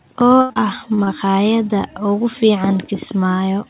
oo ah makhaayadda ugu fiican Kismayo